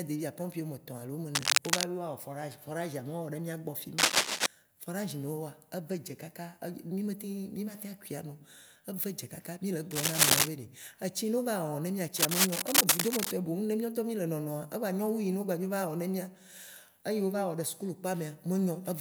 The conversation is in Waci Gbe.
via, pompi ame etɔ̃ alo woame ene. Wova be woawɔ forage, foragea ye mɔ wowɔ ɖe mìagbɔ fima, forage ne wowɔa, eve dze kakaaa mì me teŋ, mì ma teŋ kui ano, eve dze kaka, mì le egblɔ̃ na meawo be ɖe, etsi yi ne wova wɔwɔ̃ ne mìa, tsia me nyo o. Eme vudo me tɔ yi mìɔ ŋtɔ mì le nonoa, egba nyo wui yi ne wogba dzo va wɔ ne mìa. Eyi ne wo va wɔ ɖe suku kpa mea, me nyo, eve